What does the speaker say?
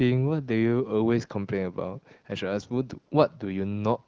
asking what do you always complain about I should ask who do what do you not